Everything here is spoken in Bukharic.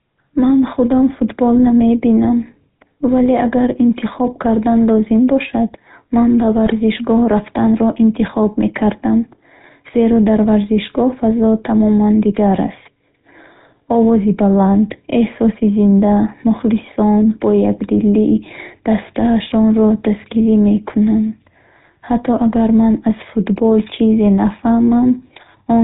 Ман худам футбол намебинам. Вале агар интихоб кардан лозим бошад, ман ба варзишгоҳ рафтанро интихоб мекардам. Зеро дар варзишгоҳ фазо тамоман дигар аст. Овози баланд, эҳсоси зинда, мухлисон бо якдилӣ дастаашонро дастгирӣ мекунанд. Ҳатто агар ман аз футбол чизе нафаҳмам,